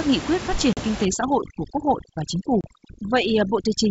nghị quyết phát triển kinh tế xã hội của Quốc hội và Chính phủ. Vậy à, Bộ Tài chính